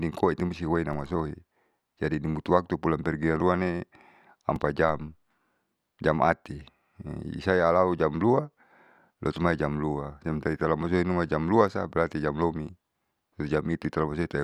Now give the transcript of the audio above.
itu musti huoinamasohi. Jadi dong butuh waktu pulang pergi iaruane ampa jam, jam ati isayaalahau jam dua lotomai jam lua siamitalamasohinuma jam lua sa berarti jam lomi jam itu hialamoi